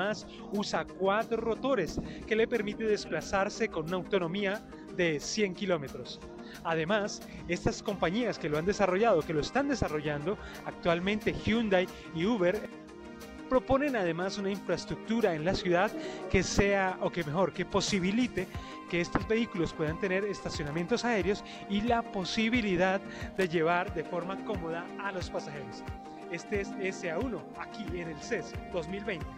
además usa cuatro rotores que le permite desplazarse con una autonomía de 100 kilómetros. Además, estas compañías que lo han desarrollado, que lo están desarrollando, actualmente Hyundai y Uber, proponen además una infraestructura en la ciudad que sea, o que mejor, que posibilite que estos vehículos puedan tener estacionamientos aéreos y la posibilidad de llevar de forma cómoda a los pasajeros. Este es SA1, aquí en el CES 2020.